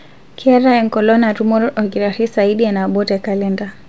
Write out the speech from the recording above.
keetae enkolong' natumore olkitarri saidi e nabo te kalenda